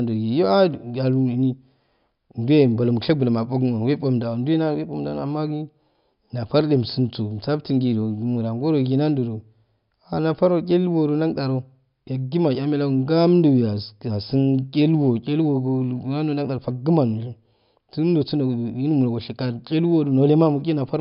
jo jige yo ahjuchalominni juwe bulo mukshe bulo mafogmm o wefonjao juwe nan ubo we fomdajo amma gi nafare im gin so imsinso imsaftingi ju mora gorogi nan joju hana fur jo chelworo nan jaro yagima acha ame lago gam ji yagn gisin chelwo chei wo go luburan nandalro fagmano shim sun jo sundojo gi ilumndo oshe gaju cheiwojo nulloma muche nata